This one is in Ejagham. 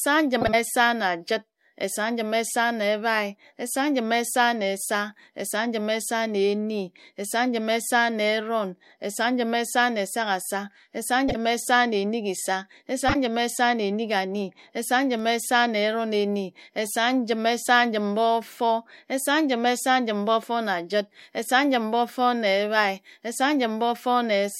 Esam esa na jət. Esam njim esa na ebhae esam njim esa na esa. Esam njim esa eni. Esam njim esa na eron. Esam njim esa na esaghe. Esam nji esa na enghisa. Esam njim njim esa na enighani esam njim esa na eron eni. Esam njim esa njim bofo. Esam njim bofo na jət. Esam esa njim bofo na ebhae. Esam njim bofo na esa